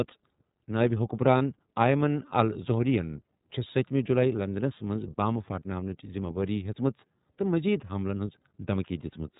نٲیب حُكمران آیمان الازوہرین چھے٘ ستِمہِ جُلایی لندنس منز بم پھاٹناونٕچ ذِمہ وٲری ہیژٔمژ تہٕ مزید حملن ہنز دھمكی دِژمٕژ ۔